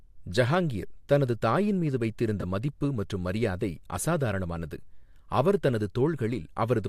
ஜஹாங்கீர் தனது தாயின் மீது வைத்திருந்த மதிப்பு மற்றும் மரியாதை அசாதாரணமானது, அவர் தனது தோள்களில் அவரது